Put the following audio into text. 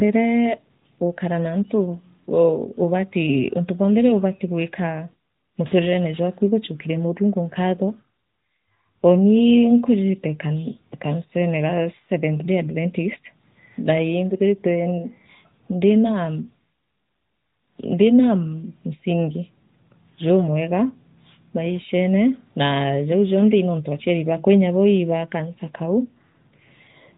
mbele gukara naantu aa ubati untu bwa mbere ubati gwikaa muturirone jwaku ii guchokoria Murungu nkatho uuni nkuririte ka kanisene gaa Seventh Day Adventist naii imbithiritwe ndinaa ndiinaa msingi jumweya maishene na jau jonthe niuntu asiari baakwa inyabu ibaa kanisa kau